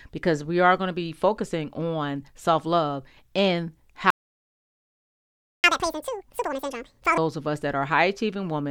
Because we are going to be focusing on self love and how that plays into Superwoman syndrome for those of us that are high achieving women